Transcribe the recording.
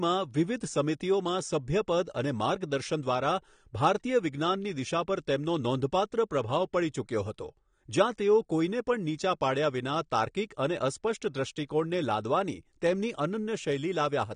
વિવિધ સમિતિઓમાં સભ્યપદ અને માર્ગદર્શન દ્વારા ભારતીય વિજ્ઞાનની દિશા પર તેમનો નોંધપાત્ર પ્રભાવ પડી ચૂક્યો હતો, જ્યાં તેઓ કોઈને પણ નીચા પાડ્યા વિના તાર્કિક અને અસ્પષ્ટ દૃષ્ટિકોણને લાદવાની તેમની અનન્ય શૈલી લાવ્યા